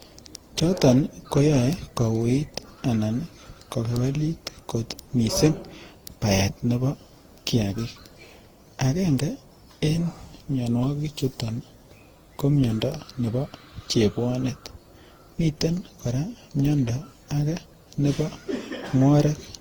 choton Che yoe kouit anan kokewelit kot mising baet nebo kiagik agenge en mianwogichuto ko miando nebo chebwonet miten kora miando ake nebo ngworek